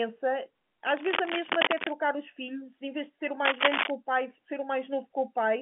compensa. Às vezes, a mesma até trocar os filhos, em vez de ser o mais velho com o pai, ser o mais novo com o pai,